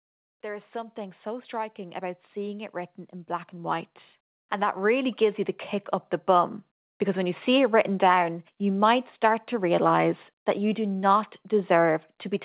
There is something so striking about seeing it written in black and white, and that really gives you the kick up the bum because when you see it written down, you might start to realize that you do not deserve to be